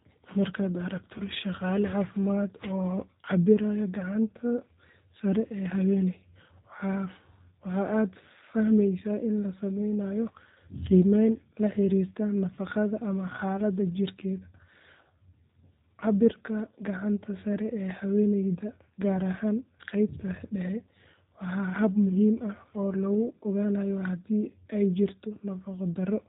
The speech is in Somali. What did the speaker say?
Markaad aragto shaqaale caafimaad oo cabbiraya gacanta sare ee haweeney, waxa aad fahmeysaa in la sameynayo qiimeyn la xiriirta nafaqada ama xaaladda jirkeeda. Cabbirka gacanta sare ee haweeneyda, gaar ahaan qeybta dhexe, waa hab muhiim ah oo lagu ogaanayo haddii ay jirto nafaqo-darro